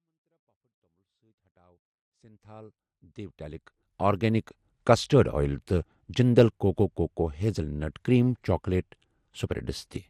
منٛترٛا puffed توٚمُل سۭتۍ ہٹاو سِنتھال دِیو ٹیلک ، آرگینِِک کستٲڑڈ اٮ۪یِل تہٕ Jindal cocoa cocoa hazelnut cream chocolate spreads تہِ۔